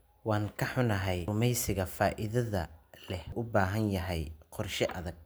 Waan ka xunnahay, kalluumeysiga faa'iidada leh u baahan yahay qorshe adag.